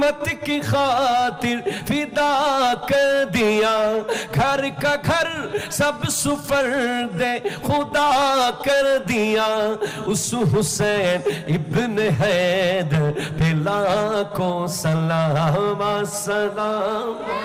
की खातिर फिदा कर दिया घर का घर सब सुफर दे खुदा कर दिया उस हुसैन इब्न हैदर पे लाखों सलाम सलाम